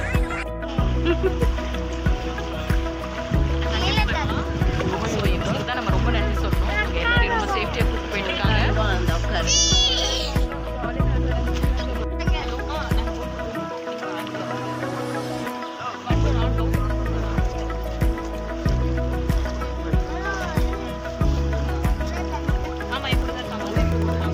Ha ha ha!